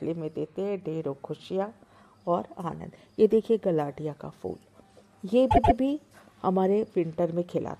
में देते हैं ढेरों खुशियाँ और आनंद ये देखिए गलाटिया का फूल ये भी हमारे विंटर में खिला